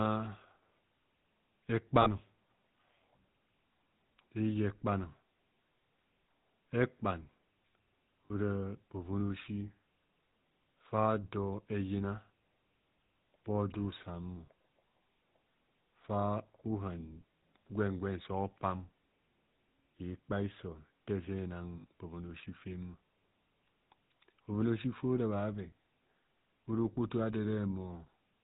ekpan o eya ekpan ora bhoven aosi fa ado eyina bho odu usa gwe ohan gwen gwen opam ekpa hiso nta ado ezen enang bhoben aosi fem bhoven aosi fem ora bhaven, ora okpoto ado ehere ahumo.